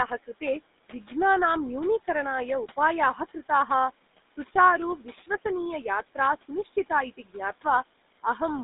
कृते विघ्नानां न्यूनीकरणाय उपायाः कृताः, सुचारुविश्वसनीययात्रा सुनिश्चिता इति ज्ञात्वा अहं